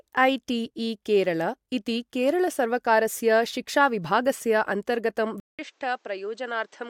KATE. Kerala इति केरलसर्वकारस्य शिक्षाविभागस्य अन्तर्गतं विशिष्ट प्रयोजनार्थं